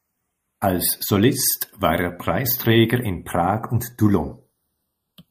Als Solist war er Preisträger in Prag und Toulon.